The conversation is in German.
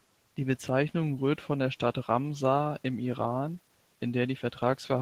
Die Bezeichnung rührt von der Stadt Ramsar im Iran, in der die Vertragsverhandlungen